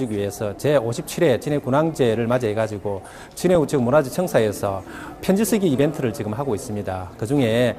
위해서 제57회 진해군항제를 맞이해가지고 진해우체문화재 청사에서 편지 쓰기 이벤트를 지금 하고 있습니다. 그 중에